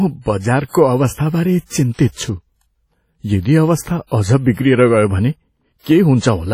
बजारको अवस्थाबारे चिन्तित छु। यदि अवस्था अझ बिग्रिएर गयो भने के हुन्छ होला?